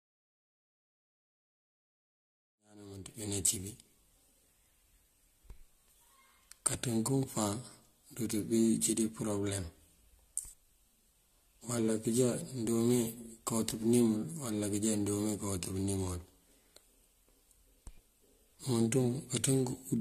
wala ţína inimul këţas pëmee ñaan namënţ bí nací bí. Kaţënku fáan ndëwët pëbí cídi përobëlëm wala këjá ndoomee kawët pënimul wala kajá ndoomee kawët pënimol. Wumënţ wuŋ kaţënk